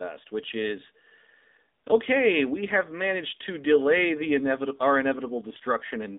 best, which is okay. We have managed to delay the inevit- our inevitable destruction and